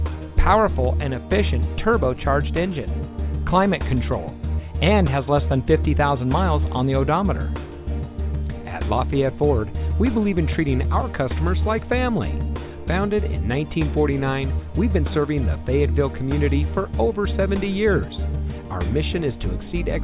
powerful and efficient turbocharged engine, climate control, and has less than 50,000 miles on the odometer. At Lafayette Ford, we believe in treating our customers like family. Founded in 1949, we've been serving the Fayetteville community for over 70 years. Our mission is to exceed